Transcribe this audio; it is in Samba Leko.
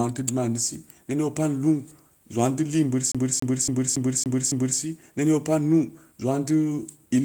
in teu man deu si ne ning o pan nuu zongaa in teu lin beuri si ne ning o pan nuu zong'aa in teu in